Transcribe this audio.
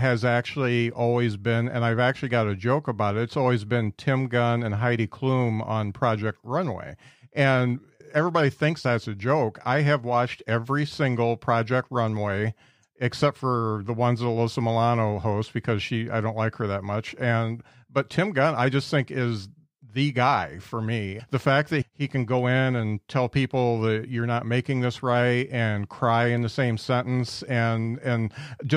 has actually always been, and I've actually got a joke about it. It's always been Tim Gunn and Heidi Klum on Project Runway, and everybody thinks that's a joke. I have watched every single Project Runway except for the ones that Alyssa Milano hosts because she I don't like her that much. And but Tim Gunn, I just think is the guy for me. The fact that he can go in and tell people that you're not making this right and cry in the same sentence and and